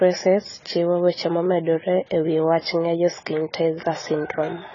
References chiwo weche momedore e wi wach ng'eyo Schnitzler syndrome.